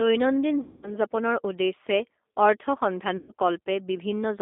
দৈনন্দিন যাপনৰ উদ্দেশ্যে অৰ্থসন্ধানৰ কল্পে বিভিন্নজনৰ